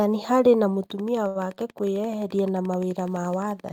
Harry na mũtumia wake kwĩyeheria na mawĩra ma wathani